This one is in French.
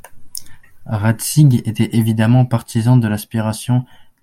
Raadsig était, évidemment, partisan de l’aspiration